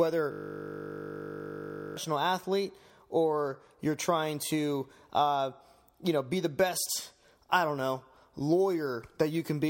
whether professional athlete or you're trying to uh, you know be the best I don't know lawyer that you can